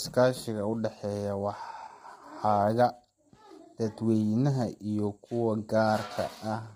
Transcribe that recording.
iskaashiga u dhexeeya waaxaha dadweynaha iyo kuwa gaarka ah